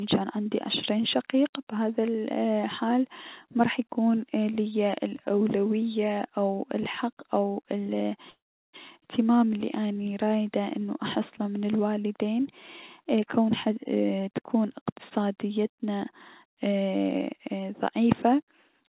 يكون عندي عشرين شقيق بهذا الحال محيكون ليا الأولوية او الحق او الأهتمام الي اني رايدة احصله من الوالدين و تكون اي- اقدصاديتنا ايي- اي- ضعيفة